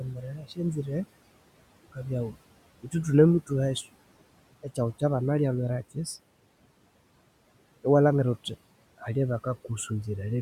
syanzire wukabyahu, ithwethunemuthuha esyo ekyawu kyabanayalhwera kyisa yiwalhangira wuthi halhi abakakusuzira